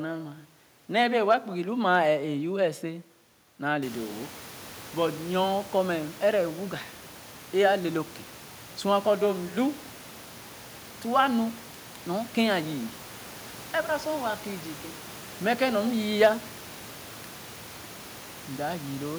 naa ma nee bee wa kpugi nu maa ɛɛh e us sèi naa le doo-wo but nyorkɔ mɛ m ɛrɛ wuga e a le lo kèn sua kɔ doo nuu tuah nu nyor kèn a yii ɛrɛ ba sor waa kii zii keh m kèn nu m yii yah m dap yii lo